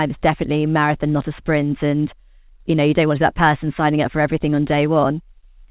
it's definitely marathon, not a sprint, and you know, you don't want to be that person signing up for everything on day one.